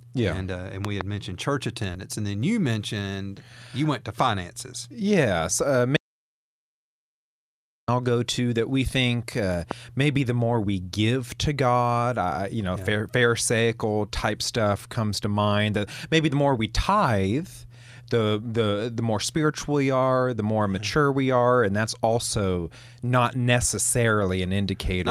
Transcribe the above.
yeah. And, uh, and we had mentioned church attendance. And then you mentioned you went to finances. Yes. Uh, I'll go to that we think uh, maybe the more we give to God, you know, yeah. pharisaical type stuff comes to mind. That maybe the more we tithe, the the the more spiritual we are, the more mature we are, and that's also not necessarily an indicator